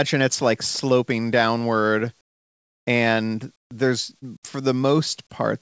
it's like sloping downward and there's for the most part